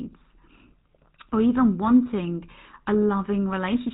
or even wanting a loving relationship.